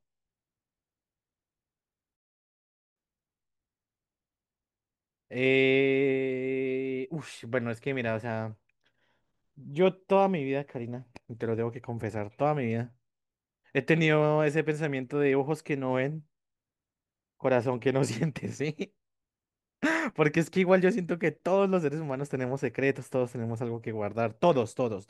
Eh... Ush, bueno, es que mira, o sea, yo toda mi vida, Karina, y te lo tengo que confesar, toda mi vida, he tenido ese pensamiento de ojos que no ven, corazón que no siente, ¿sí? Porque es que igual yo siento que todos los seres humanos tenemos secretos, todos tenemos algo que guardar, todos, todos,